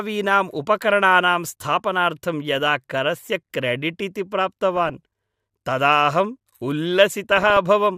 उपकरणानां स्थापनार्थं यदा करस्य क्रेडिट् इति प्राप्तवान् तदा अहम् उल्लसितः अभवम्।